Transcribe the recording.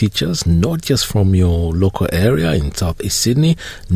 teachers, not just from your local area in Southeast Sydney,